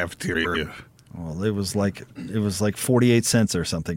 cafeteria. Well, it was like it was like 48 cents or something,